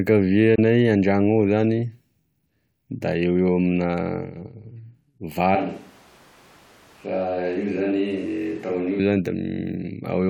fianakavianay andragno ao zany da eoeo amina valo fa io zany tao nio zany da eo- eo